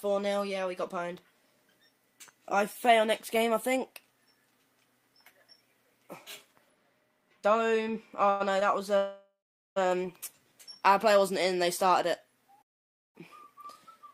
4-0. Yeah, we got pwned. I fail next game, I think. Dome. Oh no, that was um our player wasn't in, they started it.